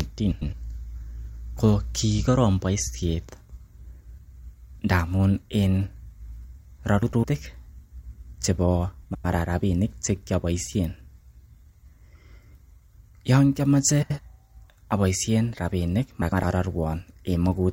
ko koroomboisiet ndamun en rorutik mara ko chebo rabishek che kioboisien yon kiamoche baoisien rabinik mara kororwon en magutik